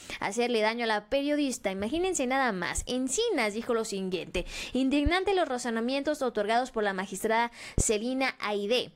hacerle daño a la periodista. Imagínense nada más. Encinas dijo lo siguiente. Indignante los razonamientos otorgados por la magistrada Celina Aide,